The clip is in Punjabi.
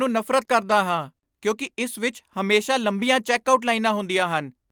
ਨੂੰ ਨਫ਼ਰਤ ਕਰਦਾ ਹਾਂ ਕਿਉਂਕਿ ਇਸ ਵਿੱਚ ਹਮੇਸ਼ਾ ਲੰਬੀਆਂ ਚੈੱਕਆਉਟ ਲਾਈਨਾਂ ਹੁੰਦੀਆਂ ਹਨ